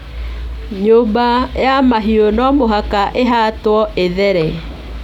Nyũmba ya mahiũ no mũhaka ĩhatwo ĩthere.